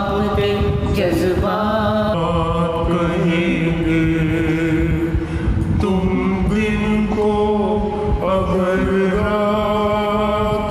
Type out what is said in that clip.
जज्बा कहेंगे तुम दिन को अगर